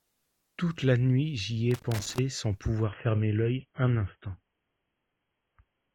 Toute la nuit j’y ai pensé sans pouvoir fermer l’œil un instant.